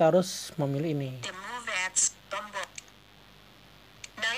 kita harus memilih ini Nice